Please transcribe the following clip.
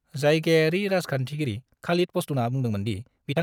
जायगायारि राजखान्थिगिरि खालिद पश्तुना बुंदोंमोन दि बिथाङा